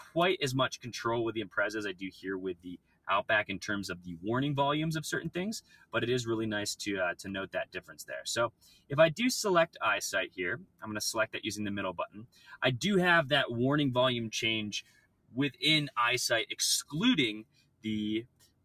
quite as much control with the Impreza as I do here with the Outback in terms of the warning volumes of certain things, but it is really nice to, uh, to note that difference there. So if I do select eyesight here, I'm gonna select that using the middle button. I do you have that warning volume change within eyesight, excluding the